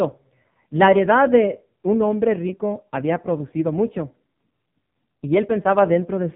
la heredad de un hombre rico había producido mucho. Y él pensaba dentro de